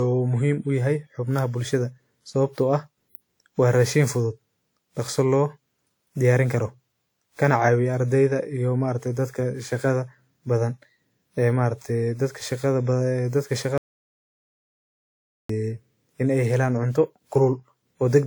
muhiim u yahay xubnaha bulshada, sababtoo ah waan raashin fudud, dhakhso loo diyaarin karo. Kana caawi ardayda iyo ma arti dadka shaqada badan. Ee ma artii dadka shaqada badan, ee dadka shaqada artii inay helaan cunto qurul oo